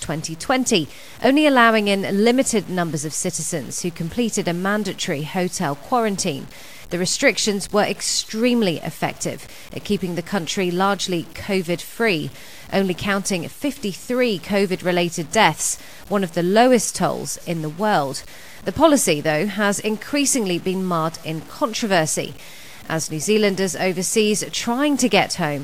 2020, only allowing in limited numbers of citizens who completed a mandatory hotel quarantine. The restrictions were extremely effective at keeping the country largely COVID free, only counting 53 COVID related deaths, one of the lowest tolls in the world. The policy, though, has increasingly been marred in controversy as New Zealanders overseas trying to get home